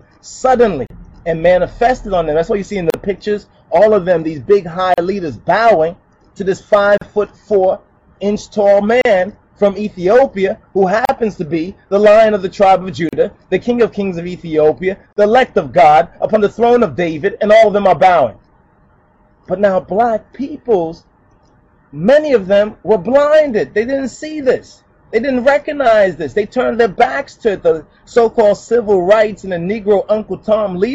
suddenly and manifested on them. That's why you see in the pictures all of them, these big high leaders bowing to this five foot four inch tall man from Ethiopia who happens to be the lion of the tribe of Judah, the king of kings of Ethiopia, the elect of God, upon the throne of David, and all of them are bowing. But now, black peoples, many of them were blinded. They didn't see this. They didn't recognize this. They turned their backs to it. The so-called civil rights and the Negro Uncle Tom